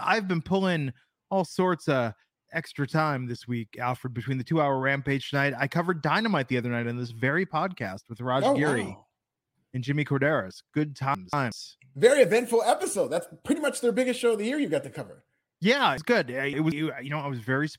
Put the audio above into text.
I've been pulling all sorts of extra time this week, Alfred, between the two hour rampage tonight. I covered Dynamite the other night on this very podcast with Raj oh, Giri wow. and Jimmy Korderas. Good times. Very eventful episode. That's pretty much their biggest show of the year you got to cover. Yeah, it was good. I, you, you know, I was very